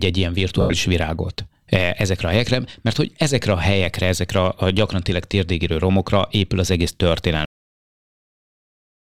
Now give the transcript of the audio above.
egy-egy ilyen virtuális virágot. E, ezekre a helyekre, mert hogy ezekre a helyekre, ezekre a gyakran tényleg térdégérő romokra épül az egész történelmünk.